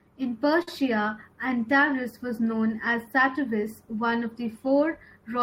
In Persia, Antares was known as "Satevis", one of the four